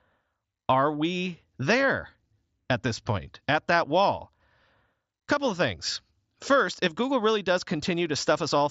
Are we there? at this point, at that wall. Couple of things. First, if Google really does continue to stuff us all